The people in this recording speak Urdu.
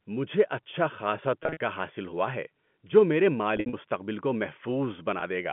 مجھے اچھا خاصا ترکہ حاصل ہوا ہے جو میرے مالی مستقبل کو محفوظ بنا دے گا۔